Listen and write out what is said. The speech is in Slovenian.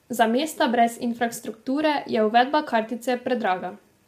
Za mesta brez infrastrukture je uvedba kartice predraga.